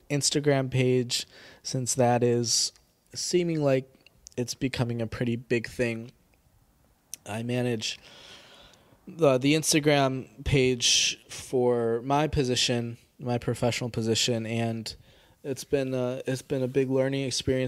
Instagram page, since that is seeming like it's becoming a pretty big thing. I manage the the Instagram page for my position, my professional position, and it's been uh, it's been a big learning experience,